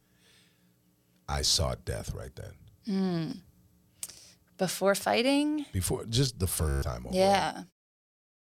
I saw death right then? Mm. Before fighting? Before, just the first time. Overall. Yeah.